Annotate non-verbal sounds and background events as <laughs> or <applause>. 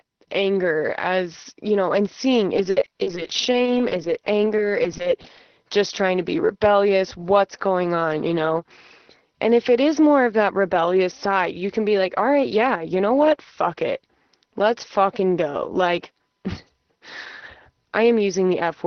anger as, you know, and seeing is it is it shame, is it anger, is it just trying to be rebellious? What's going on, you know? And if it is more of that rebellious side, you can be like, all right, yeah, you know what? Fuck it. Let's fucking go. Like, <laughs> I am using the F